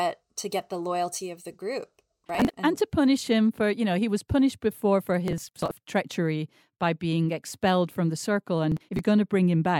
get to get the loyalty of the group, right? And, the, and, and to punish him for, you know, he was punished before for his sort of treachery by being expelled from the circle. And if you're going to bring him back,